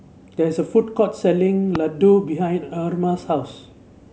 there is a food court selling Ladoo behind Erma's house